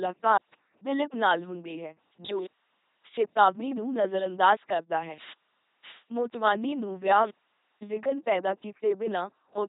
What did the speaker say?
ਮੁਲਾਕਾਤ ਦਿਲੀਪ ਨਾਲ ਹੁੰਦੀ ਹੈ, ਜੋ ਚੇਤਾਵਨੀ ਨੂੰ ਨਜ਼ਰਅੰਦਾਜ਼ ਕਰਦਾ ਮੋਟਵਾਨੀ ਨੂੰ ਵਿਆਹ ਵਿਘਨ ਪੈਦਾ ਕੀਤੇ ਬਿਨਾਂ,